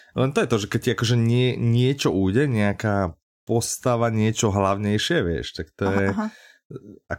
Len to je to, že keď ti akože nie, niečo ujde, nejaká postava, niečo hlavnejšie, vieš, tak to aha, je... Aha.